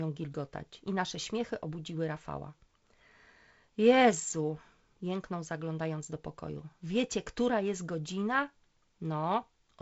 ją gilgotać i nasze śmiechy obudziły Rafała. Jezu! jęknął zaglądając do pokoju. Wiecie, która jest godzina? No,